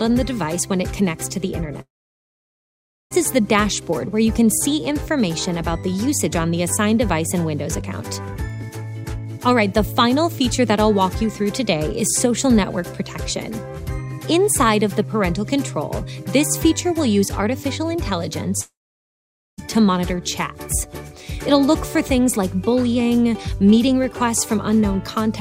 on the device when it connects to the internet. is the dashboard where you can see information about the usage on the assigned device and Windows account. All right, the final feature that I'll walk you through today is social network protection. Inside of the parental control, this feature will use artificial intelligence, to monitor chats. It'll look for things like bullying, meeting requests from unknown contacts,